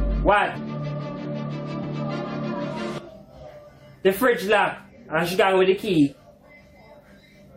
What? the fridge lock and she got with the key.